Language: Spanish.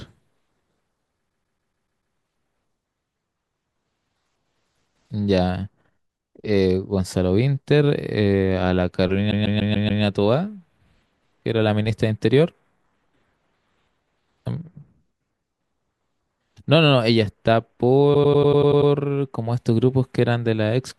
Ya, eh, Gonzalo Vinter, eh, a la Carolina Toa que era la ministra de Interior. Mm, No, no, no, ella está por como estos grupos que eran de la ex